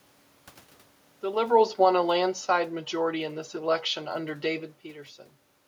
The Liberals won a landslide majority in this election under David Peterson.